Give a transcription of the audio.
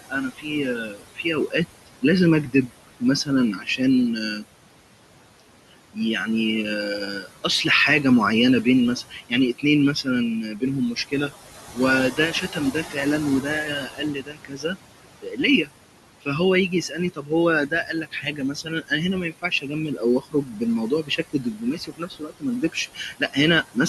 انا في آه، في اوقات لازم اكذب مثلا عشان آه، يعني آه، اصلح حاجه معينه بين مثلا يعني اتنين مثلا بينهم مشكله وده شتم ده فعلا وده قال لي ده كذا آه، ليا فهو يجي يسالني طب هو ده قال لك حاجه مثلا انا هنا ما ينفعش اجمل او اخرج بالموضوع بشكل دبلوماسي وفي نفس الوقت ما اكذبش لا هنا